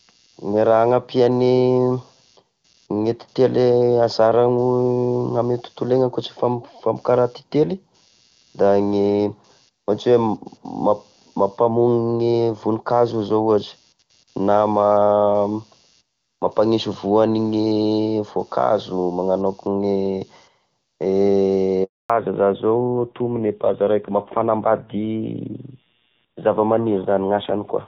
E raha agnampiane gne titely e anzara ame tontolo iainany akoatra e famo- famokara titely da gne, ohatra hoe: mampa- mampamogny gne vonikazo na ma- mampagnisy voa an'igny voankazo, magnano akone e paza za zao, tognony e paza raika, mampifanambady zava-maniry zany gn'asany koa.